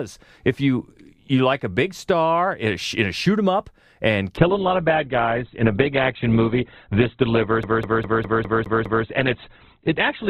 If you you like a big star in a, sh- in a shoot 'em up and killing a lot of bad guys in a big action movie. This delivers, and it's it actually does set up